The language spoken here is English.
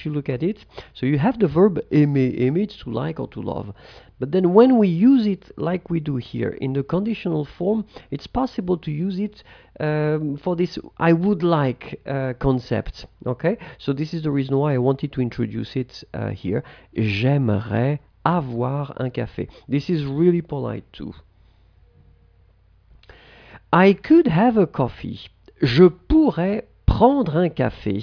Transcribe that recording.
you look at it, so you have the verb aimer. Aimer, it's to like or to love. But then when we use it like we do here in the conditional form, it's possible to use it um, for this I would like uh, concept. Okay? So this is the reason why I wanted to introduce it uh, here. J'aimerais avoir un café. This is really polite too. I could have a coffee. Je pourrais prendre un café.